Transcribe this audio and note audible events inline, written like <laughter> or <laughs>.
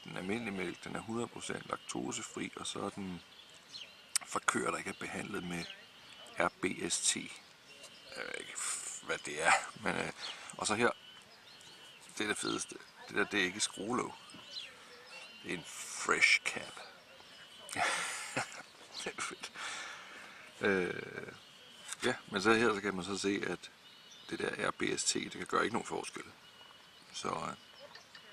end almindelig mælk, den er 100% laktosefri, og så er den fra køer, der ikke er behandlet med RBST. Jeg ved ikke, hvad det er. Men, øh, og så her, det er det fedeste. Det der, det er ikke skruelåg. Det er en fresh cap. <laughs> det er fedt. Øh, ja, men så her så kan man så se, at det der er BST, det kan gøre ikke nogen forskel. Så, øh,